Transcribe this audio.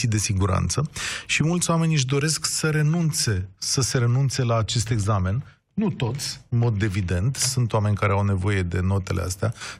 de siguranță și mulți oameni își doresc să renunțe, să se renunțe la acest examen. Nu toți, în mod evident, sunt oameni care au nevoie de notele astea,